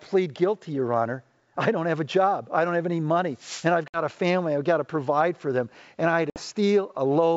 plead guilty, Your Honor. I don't have a job. I don't have any money. And I've got a family. I've got to provide for them. And I had to steal a loaf